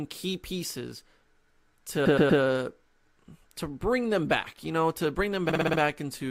key pieces to to bring them back, you know, to bring them back into